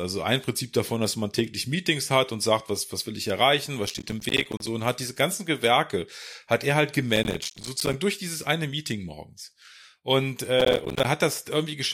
Also ein Prinzip davon und dass man täglich Meetings hat und sagt, was, was will ich erreichen, was steht im Weg und so und hat diese ganzen Gewerke, hat er halt gemanagt, sozusagen durch dieses eine Meeting morgens. Und, äh, und er hat das irgendwie